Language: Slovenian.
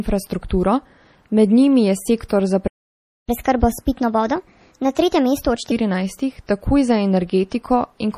infrastrukturo, med njimi je sektor za preskrbo s pitno vodo na tretjem mestu od štirinajstih, takoj za energetiko in